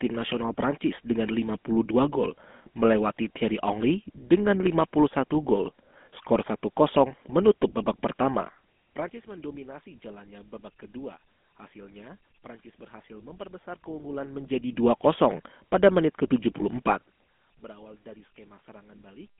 tim nasional Prancis dengan 52 gol, melewati Thierry Henry dengan 51 gol. Skor 1-0 menutup babak pertama. Prancis mendominasi jalannya babak kedua. Hasilnya, Prancis berhasil memperbesar keunggulan menjadi 2-0 pada menit ke-74. Berawal dari skema serangan balik,